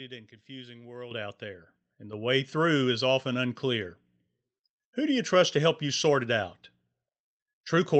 and confusing world out there, and the way through is often unclear. Who do you trust to help you sort it out? TrueCourse